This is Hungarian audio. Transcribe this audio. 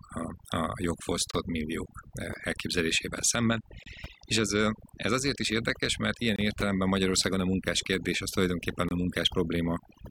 a, a, a jogfosztott milliók eh, elképzelésével szemben. És ez, eh, ez azért is érdekes, mert ilyen értelemben Magyarországon a munkás kérdés az tulajdonképpen a munkás probléma